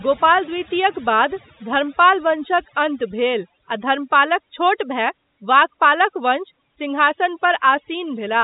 गोपाल द्वितीयक बाद, धर्मपाल वंशक अन्त भेल आ धर्मपालक छोट भाय, वाकपालक वंश, सिंहासनपर आसीन भेलाह।